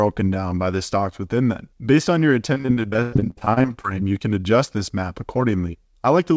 broken down by the stocks within them. Based on your intended investment time frame, you can adjust this map accordingly. I like to